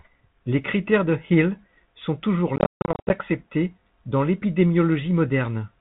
Les critères de Hill sont toujours largement acceptés dans l'épidémiologie moderne.